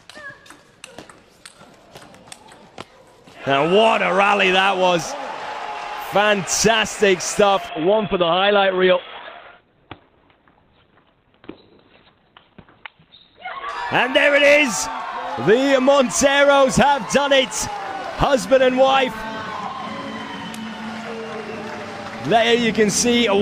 Now what a rally that was. Fantastic stuff. One for the highlight reel. And there it is. The Monteiros have done it. Husband and wife there you can see